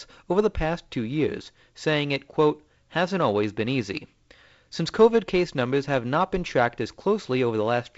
over the past two years, saying it, quote, hasn't always been easy. Since COVID case numbers have not been tracked as closely over the last